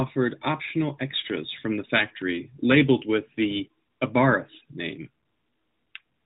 offered optional extras from the factory labelled with the Abarth name.